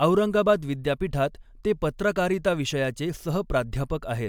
औरंगाबाद विद्यापीठात ते पत्रकारिता विषयाचे सह प्राध्यापक आहेत.